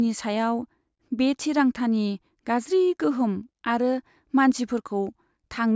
सायाव बे थिरांथानि गाज्रि गोहोम आरो मानसिफोरखौ थांनो